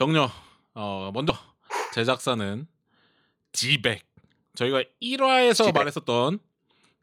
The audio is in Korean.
격려. 어, 먼저 제작사는 지백. 저희가 1화에서 G백. 말했었던